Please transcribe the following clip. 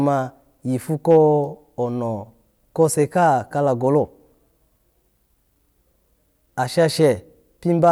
kumu yipu ono kese kaha kalago lo, ashashe